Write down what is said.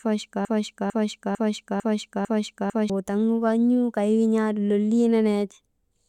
tabuutaŋ nu kaa n̰uu kay wun̰aa lolii nenee ti,